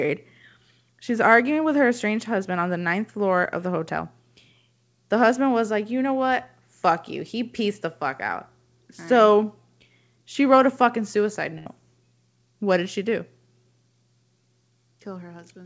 She's arguing with her estranged husband on the ninth floor of the hotel. The husband was like, you know what? Fuck you. He pieced the fuck out. so she wrote a fucking suicide note. What did she do? Kill her husband.